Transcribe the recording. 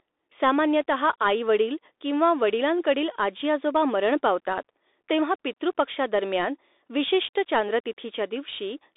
सामान्यतहा आई वडील किंवा वडिलांकडील आजी आजोबा मरण पावतात तेव्हा पितृ पक्षादरम्यान विशिष्ट चांद्र तिथीच्या दिवशी